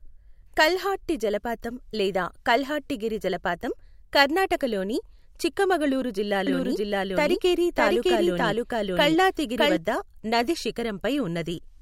కల్హట్టి జలపాతం లేదా కల్హట్టిగిరి జలపాతం కర్ణాటకలోని చిక్కమగళూరు జిల్లాలోని తరికేరీ తాలూకాలోని కల్లాతిగిరి వద్ద నది శిఖరంపై ఉన్నది.